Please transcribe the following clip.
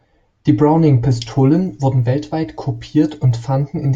Die Browning-Pistolen wurden weltweit kopiert und fanden in den